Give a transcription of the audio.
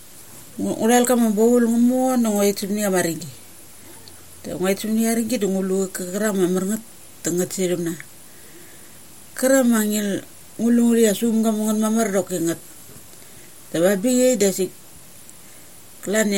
Ngu, ngu thal kama baul nga mor du nguat sa mani amas ninggi. Nguait sa mani aning gi da ngu lu cha kanang ama marneth da ngeth sa thum na. Ka rung ma ngil ngu lungrth ia sumga ma negth maman doki ngeth. Da va bi chai dasik klan